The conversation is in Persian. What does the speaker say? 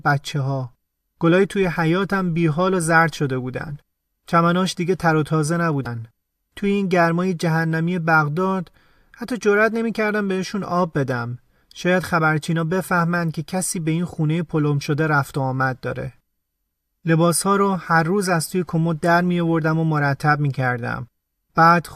بچه ها. گلای توی حیاتم بیحال و زرد شده بودن. چمناش دیگه تر و تازه نبودن. توی این گرمای جهنمی بغداد حتی جرأت نمیکردم بهشون آب بدم شاید خبرچینا بفهمند که کسی به این خونه پلم شده رفت و آمد داره لباس ها رو هر روز از توی کمد در می آوردم و مرتب می کردم. بعد